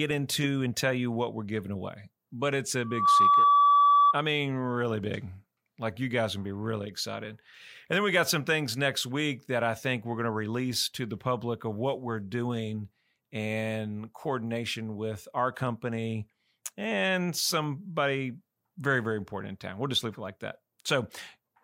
get into and tell you what we're giving away, but it's a big secret. I mean, really big. Like you guys can be really excited. And then we got some things next week that I think we're going to release to the public of what we're doing in coordination with our company and somebody very, very important in town. We'll just leave it like that. So